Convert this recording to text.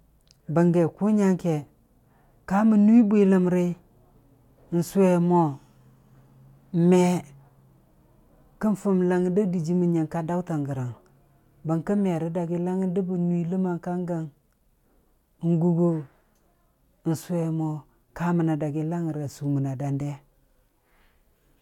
bəngge kʊ nyangkʊ kamən nuii bwiləmri n'sʊwe mo me kən fʊm langngər da dɨjiimən nyəng ka daʊtən gərəng, bərkə me rə dagi langngər də bən nuii ləmmang ka gəng, n'guggo n'sʊwe mo ka mənə dagi langugər a suməna dande,